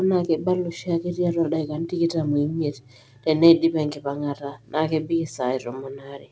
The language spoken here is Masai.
naa keibala oshiake tiatua ildaikikani tikitam o imiet teneidip enkipang'ata naa kebik isaai tomon aare.